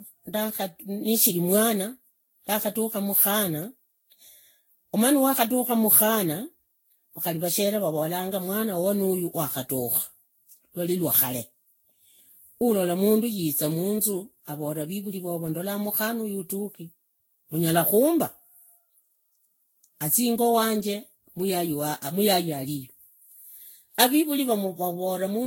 nishiri mwana ndakhatùkha mukhana umanye nuwakhutukha mukhana khari vushere varoranga mwana wowo wakhatukha vwalivwakhale ulola munduyiza manzu avola vivuli vovo ndola mukhana uyu udhukh unyala khumba azi ingo wanje muyai wanje haliyo havivuli vene varevaa